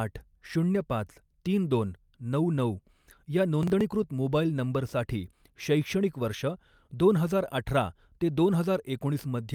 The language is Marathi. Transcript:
आठ शून्य पाच तीन दोन नऊ नऊ या नोंदणीकृत मोबाइल नंबरसाठी शैक्षणिक वर्ष दोन हजार अठरा ते दोन हजार एकोणीस मध्ये